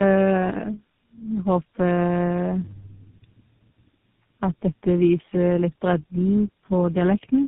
Jeg håper at dette viser litt bredden på dialekten.